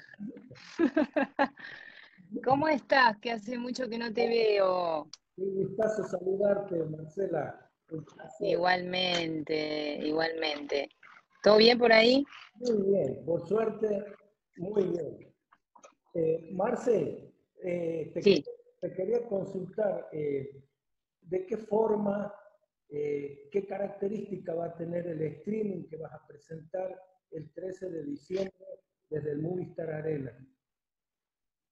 ¿Cómo estás? Que hace mucho que no te veo. Un gustazo saludarte, Marcela. Igualmente, igualmente. ¿Todo bien por ahí? Muy bien, por suerte, muy bien. Eh, Marce, eh, te, quería consultar eh, de qué forma, qué característica va a tener el streaming que vas a presentar el 13 de diciembre desde el Movistar Arena.